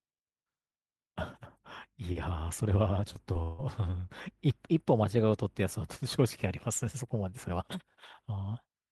いやー、それはちょっと、うん一一歩間違うとってやつは正直ありますね。そこまで、それは。あ